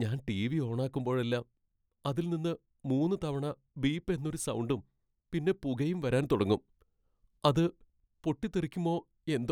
ഞാൻ ടി.വി. ഓണാക്കുമ്പോഴെല്ലാം അതിൽ നിന്ന് മൂന്ന് തവണ ബീപ്പ് എന്നൊരു സൗണ്ടും, പിന്നെ പുകയും വരാൻ തുടങ്ങും. അത് പൊട്ടിത്തെറിക്കുമോ എന്തോ!